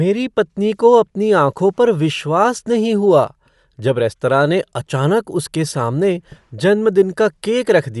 मेरी पत्नी को अपनी आँखों पर विश्वास नहीं हुआ जब रेस्तरां ने अचानक उसके सामने जन्मदिन का केक रख